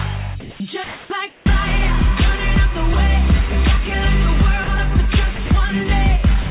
just like